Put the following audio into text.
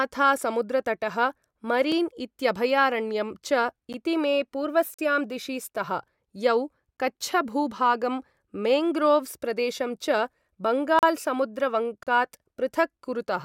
गहिरमाथासमुद्रतटः, marine इत्यभयारण्यं च इतीमे पूर्वस्यां दिशि स्तः, यौ कच्छभूभागं मेन्ग्रोव्स् प्रदेशं च बङ्गाल समुद्रवङ्कात् पृथक् कुरुतः।